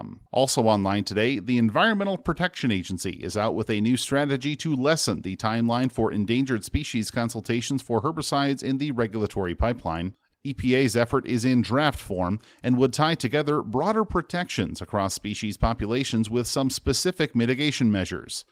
Also online today, the Environmental Protection Agency is out with a new strategy to lessen the timeline for endangered species consultations for herbicides in the regulatory pipeline. EPA's effort is in draft form and would tie together broader protections across species populations with some specific mitigation measures.